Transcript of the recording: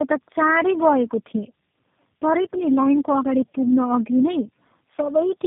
त चाँडै गएको थिएँ तरै पनि लाइनको अगाडि पुग्नअघि नै सबै